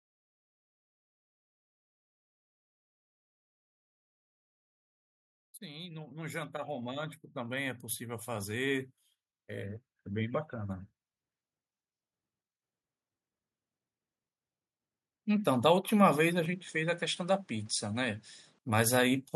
Sim, num, num jantar romântico também é possível fazer, é, é bem bacana. Então, da última vez a gente fez a questão da pizza, né? Mas aí